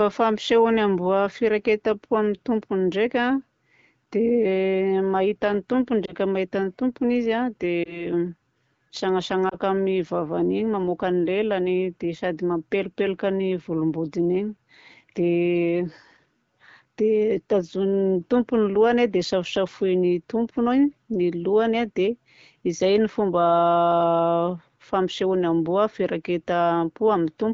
biby fa tsy mbola misy biby tsy mahita izany. Izay no fahafantarako anazy.